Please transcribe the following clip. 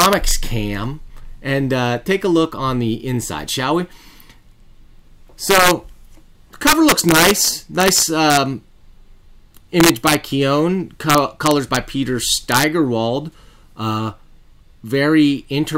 comics cam and uh, take a look on the inside, shall we? So, cover looks nice. Nice um, Image by Keown, co colors by Peter Steigerwald. Uh, very